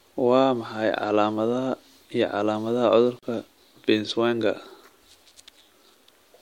Waa maxay calaamadaha iyo calaamadaha cudurka Binswanger?